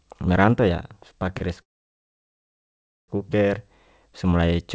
merantau yah so pake reskuker so mulai